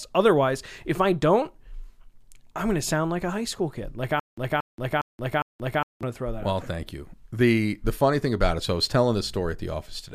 Otherwise, if I don't, I'm going to sound like a high school kid. Like I, wanted to throw that well, thank you. The the funny thing about it, so I was telling this story at the office today.